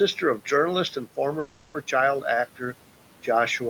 sister of journalist and former child actor Joshua